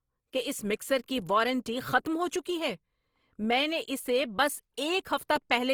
کہ اس مکسر کی وارنٹی ختم ہو چکی ہے؟ میں نے اسے بس ایک ہفتہ پہلے